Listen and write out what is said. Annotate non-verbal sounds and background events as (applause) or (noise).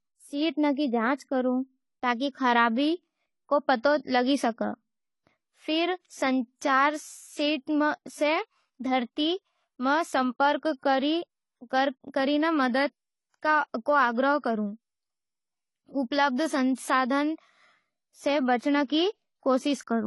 ने जांच करूँ, (hesitation) ताकि खराबी को पता चल सके। फेर, संचार सिस्टम सै धरती सै संपर्क कर मदद रो आग्रह करूँ। उपलब्ध संसाधन से बचना की कोशिश